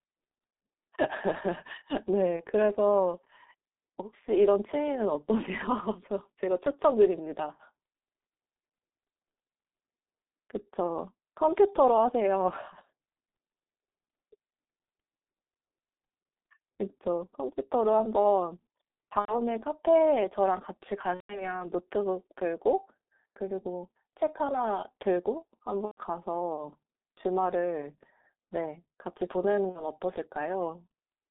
네. 그래서 혹시 이런 취미는 어떠세요? 저, 제가 추천드립니다. 그쵸. 컴퓨터로 하세요. 그쵸. 컴퓨터로 한번 다음에 카페에 저랑 같이 가시면 노트북 들고 그리고 책 하나 들고 한번 가서 주말을 네, 같이 보내는 어떠실까요?